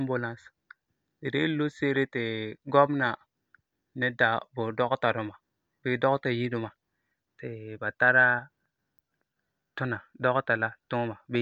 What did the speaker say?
Ambulance. Di de la lo-se'ere ti gɔmena ni da bo dɔgeta duma bii dɔgeta yire duma ti ba tara tuna dɔgeta la tuuma bii